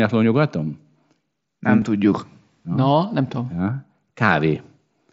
hanyatló nyugaton? Nem hm. tudjuk. Na, no, nem tudom. Ja. Kávé.